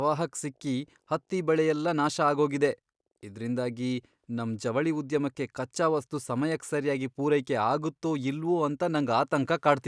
ಪ್ರವಾಹಕ್ ಸಿಕ್ಕಿ ಹತ್ತಿ ಬೆಳೆಯೆಲ್ಲ ನಾಶ ಆಗೋಗಿದೆ, ಇದ್ರಿಂದಾಗಿ ನಮ್ ಜವಳಿ ಉದ್ಯಮಕ್ಕೆ ಕಚ್ಚಾ ವಸ್ತು ಸಮಯಕ್ ಸರ್ಯಾಗಿ ಪೂರೈಕೆ ಆಗತ್ತೋ ಇಲ್ವೋ ಅಂತ ನಂಗ್ ಆತಂಕ ಕಾಡ್ತಿದೆ.